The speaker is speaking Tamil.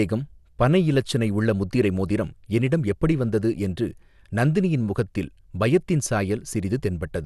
சந்தேகம் பனை இலச்சினை உள்ள முத்திரை மோதிரம் என்னிடம் எப்படி வந்தது என்று நந்தினியின் முகத்தில் பயத்தின் சாயல் சிறிது தென்பட்டது.